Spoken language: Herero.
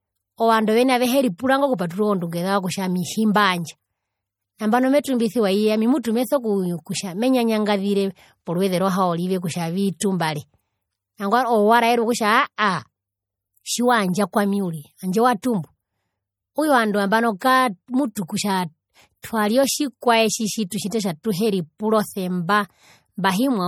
ovandu oveni aveheripura ingo kupaturura ozondunge zao kutja ami tjimbaandja nambano metumbisiwa iye ami mundu meso kutja menyanya ngazire poruveze rohaorive kutja vitumbare nangwari ove waraerwa kutja aahaa tjiwaandja kwami uriri handje watumbu okutja ovandu nambano kaa kutja twarya otjikwae tjitjitutjita kutja atuheripura osemba mbahimbwa